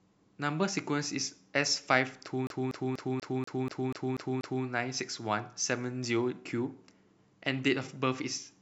number sequence is S five two nine six one seven zero Q and date of birth is